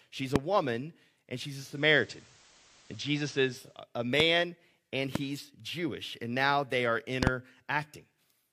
She's a woman and she's a Samaritan. And Jesus is a man and he's Jewish. And now they are interacting.